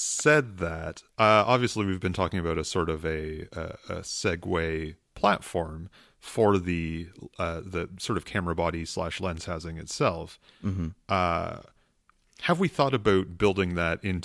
said that, uh, obviously we've been talking about a sort of a, a, a Segway platform for the uh, the sort of camera body slash lens housing itself. Mm-hmm. Uh, have we thought about building that